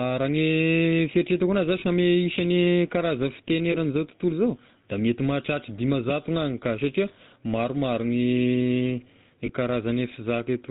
Raha gne fiheritreretako anazy zashy ame isagne karaza fitegny eran'ny izao tontolo izao da mety mahatratra dimanzato ny agny ka satria maromaro ny karazan'ny fizaka etoa.